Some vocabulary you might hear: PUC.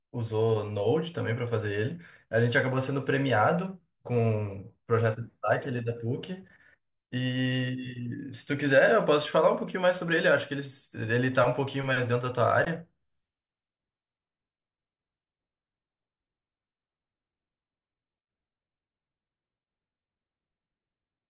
usou Node também para fazer ele. A gente acabou sendo premiado com o projeto de destaque ali da PUC. E se tu quiser, eu posso te falar um pouquinho mais sobre ele. Acho que ele, ele tá um pouquinho mais dentro da tua área.